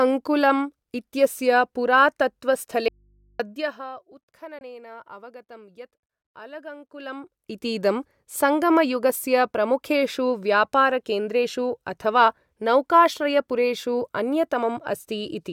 अलागङ्कुलम् इत्यस्य पुरातत्त्वस्थले सद्यः उत्खननेन अवगतं यत् अलगङ्कुलम् इतीदं सङ्गमयुगस्य प्रमुखेषु व्यापारकेन्द्रेषु अथवा नौकाश्रयपुरेषु अन्यतमम् अस्ति इति।